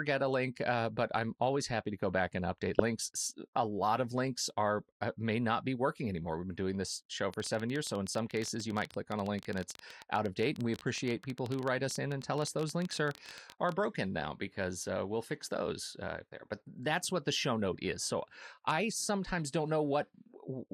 forget a link, uh, but I'm always happy to go back and update links. A lot of links are uh, may not be working anymore. We've been doing this show for seven years, so in some cases you might click on a link and it's out of date. And we appreciate people who write us in and tell us those links are are broken now because uh, we'll fix those uh, there. But that's what the show note is. So I sometimes don't know what